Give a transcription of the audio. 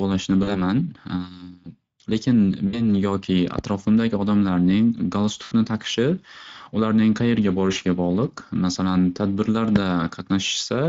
bog'lashni bilaman lekin yoki atrofimdagi odamlarning galustikni taqishi ularning qayerga borishiga bog'liq masalan tadbirlarda qatnashishsa